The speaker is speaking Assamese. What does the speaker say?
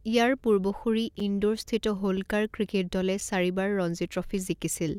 ইয়াৰ পূৰ্বসূৰী, ইন্দোৰ স্থিত হোলকাৰ ক্ৰিকেট দলে চাৰিবাৰ ৰঞ্জী ট্ৰফী জিকিছিল।